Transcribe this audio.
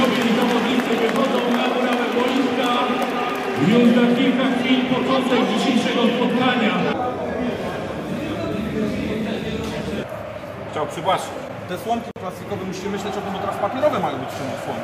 i zawodnicy wychodzą na murawę boiska. Już za kilka chwil początek dzisiejszego spotkania. Chciał przygłaszać. Te słomki plastikowe, musicie myśleć o tym, bo teraz papierowe mają być słomki.